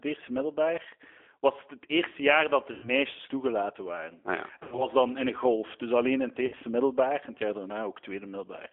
eerste middelbaar was het het eerste jaar dat er meisjes toegelaten waren. Ah, en was dan in een golf, dus alleen in het eerste middelbaar en het jaar daarna ook tweede middelbaar.